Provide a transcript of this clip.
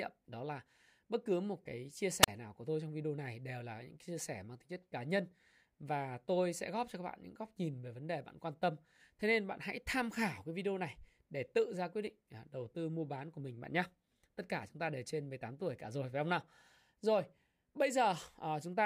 nhiệm đó là bất cứ một cái chia sẻ nào của tôi trong video này đều là những chia sẻ mang tính chất cá nhân và tôi sẽ góp cho các bạn những góc nhìn về vấn đề bạn quan tâm. Thế nên bạn hãy tham khảo cái video này để tự ra quyết định à, đầu tư mua bán của mình bạn nhé. Tất cả chúng ta đều trên 18 tuổi cả rồi phải không nào? Rồi, bây giờ à, chúng ta